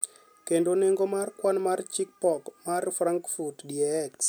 kendo nengo mar kwan mar chich pok mar Frankfurt DAX